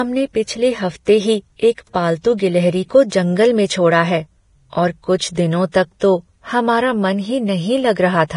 हमने पिछले हफ्ते ही एक पालतू गिलहरी को जंगल में छोड़ा है और कुछ दिनों तक तो हमारा मन ही नहीं लग रहा